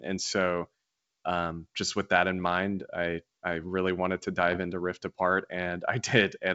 and so um, just with that in mind, I I really wanted to dive into Rift Apart, and I did, and